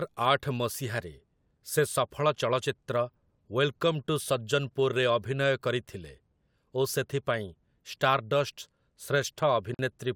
ଆଠ ମସିହାରେ ସେ ସଫଳ ଚଳଚ୍ଚିତ୍ର 'ୱେଲ୍‌କମ୍‌ ଟୁ ସଜ୍ଜନ୍‌ପୁର୍' ରେ ଅଭିନୟ କରିଥିଲେ ଓ ସେଥିପାଇଁ ଷ୍ଟାର୍‌ଡଷ୍ଟ ଶ୍ରେଷ୍ଠ ଅଭିନେତ୍ରୀ